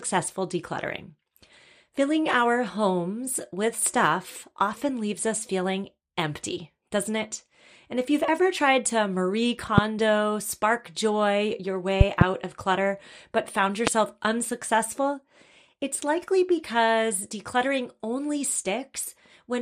successful decluttering. Filling our homes with stuff often leaves us feeling empty doesn't it? And if you've ever tried to Marie Kondo spark joy your way out of clutter, but found yourself unsuccessful, it's likely because decluttering only sticks when